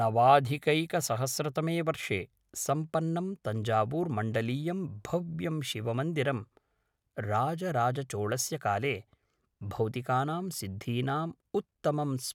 नवाधिकैकसहस्रतमे वर्षे सम्पन्नं तञ्जावूर्मण्डलीयं भव्यं शिवमन्दिरं राजराजचोळस्य काले भौतिकानां सिद्धीनाम् उत्तमं